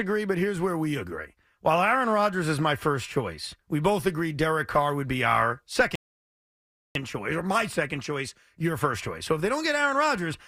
but here's where we agree. While Aaron Rodgers is my first choice, we both agreed Derek Carr would be our second choice, or my second choice, your first choice. So if they don't get Aaron Rodgers,